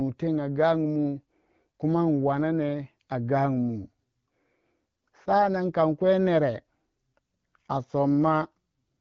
teng gangu mu in wanen gangumu kon kwe nere soma